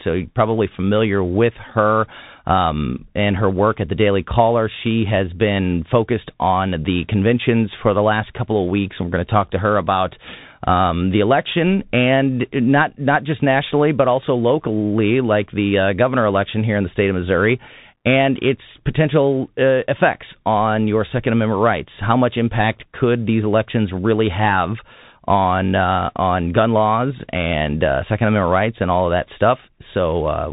so you're probably familiar with her um, and her work at the Daily Caller. She has been focused on the conventions for the last couple of weeks, and we're going to talk to her about um, the election and not not just nationally, but also locally, like the uh, governor election here in the state of Missouri, and its potential uh, effects on your Second Amendment rights. How much impact could these elections really have on uh, on gun laws and uh, Second Amendment rights and all of that stuff? So uh,